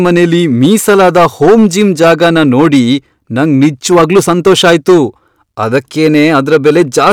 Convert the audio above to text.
ಮನೆಲಿ ಮೀಸಲಾದ home gym ಜಾಗನ ನೋಡಿ ನಂಗ್ ನಿಜ್ವಾಗ್ಲೂ ಸಂತೋಷ ಆಯ್ತು, ಅದಕ್ಕೇನೆ ಅದ್ರ ಬೆಲೆ